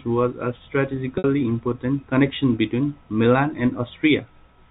was a strategically important connection between Milan and Austria.